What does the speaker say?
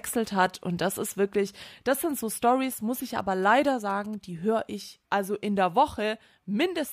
gewechselt hat. Und das ist wirklich, das sind so Stories, muss ich aber leider sagen, die höre ich also in der Woche mindestens